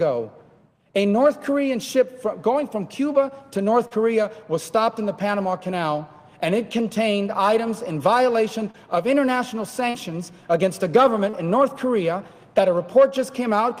ago, a North Korean ship going from Cuba to North Korea was stopped in the Panama Canal, and it contained items in violation of international sanctions against a government in North Korea that a report just came out